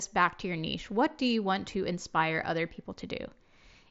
back to your niche. What do you want to inspire other people to do?